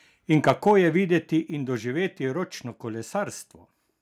In kako je videti in doživeti ročno kolesarstvo?